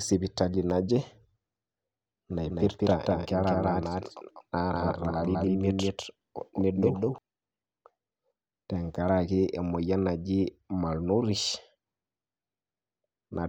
sipitali naje naipirta inkerra naata larin imiket nedou, tengaraki emoyian najii malnourish